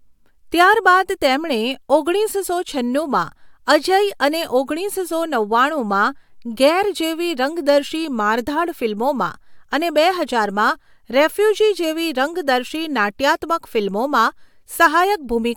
ત્યારબાદ તેમણે ઓગણીસસો છન્નુમાં 'અજય' અને ઓગણીસો નવ્વાણુંમાં 'ગેર' જેવી રંગદર્શી મારધાડ ફિલ્મોમાં અને બે હજારમાં 'રેફ્યુજી' જેવી રંગદર્શી નાટ્યાત્મક ફિલ્મોમાં સહાયક